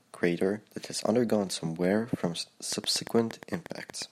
crater that has undergone some wear from subsequent impacts.